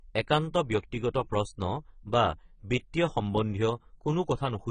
একান্ত ব্যক্তিগত প্ৰশ্ন বা বিত্তীয় সম্বন্ধীয় কোনো কথা